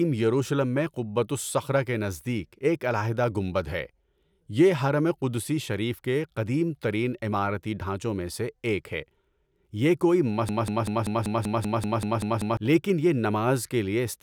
یروشلم میں قبۃ الصخرۃ کے نزدیک ایک علاحدہ گنبد ہے۔ یہ حرم قدسی شریف کے قدیم ترین عمارتی ڈھانچوں میں سے ایک ہے۔ یہ کوئی مسجد لیکن یہ نماز کے لیے